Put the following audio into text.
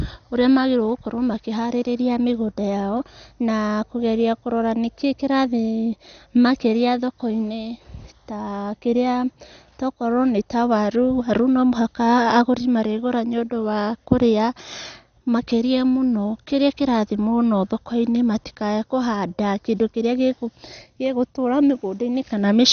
ũrĩa magĩrĩirwo nĩ gũkorwo makĩharĩrĩria mĩgũnda yao, na kũgeria kũrora nĩkĩ kĩrathiĩ makĩria thoko-inĩ, takĩrĩa tokorwo nĩ ta waru, waru no mũhaka agũri marĩgũra nĩ ũndũ wa kũrĩa, makĩria mũno kĩrĩa kĩrathiĩ mũno thoko-inĩ matikaĩ kũhanda kĩndũ kĩrĩa gĩgũ gĩgũtũra mĩgũnda-inĩ kana